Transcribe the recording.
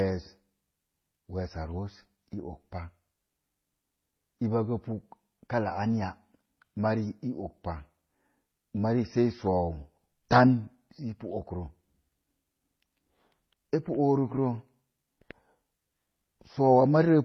wess wessa nos i og pa i bagə pu kala anya mari se soou tan i pu go'orə e pu orək rə soou mari re i